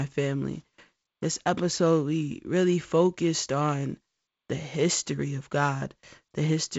family. This episode, we really focused on the history of God, the